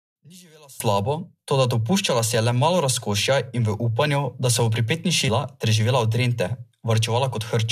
Ni živela slabo, toda dopuščala si je le malo razkošja in v upanju, da se bo pri petinšestdesetih ter živela od rente, varčevala kot